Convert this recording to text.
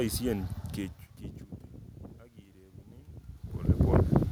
keboisie kechuti ak kereguni polepole.